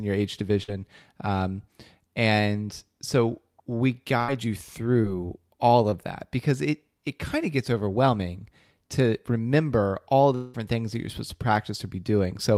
on your age division, um, and so we guide you through all of that because it it kind of gets overwhelming to remember all the different things that you're supposed to practice or be doing. So